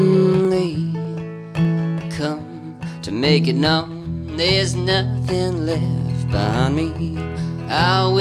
come to make it known there's nothing left behind me. I